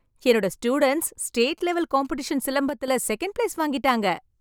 என்னோட students state level competition சிலம்பத்துல second place வாங்கிட்டாங்க.